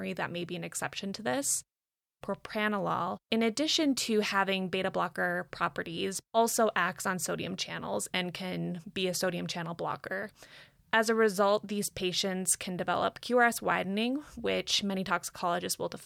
that may be an exception to this propranolol, in addition to having beta blocker properties, also acts on sodium channels and can be a sodium channel blocker. As a result, these patients can develop QRS widening, which many toxicologists will